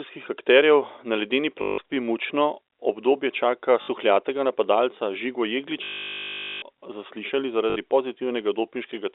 olimpijskih akterjev na ledeni ploskvi mučno obdobje čaka suhljatega napadalca Žigo Jegliča, zaslišali zaradi pozitivnega dopinškega